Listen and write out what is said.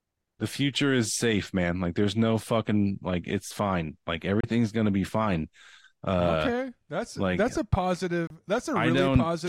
the future is safe, man. Like there's no fucking like it's fine. Like everything's going to be fine. Uh Okay. That's like that's a positive that's a really positive